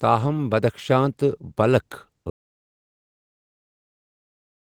تاہم، بدخشاں تہٕ بلخ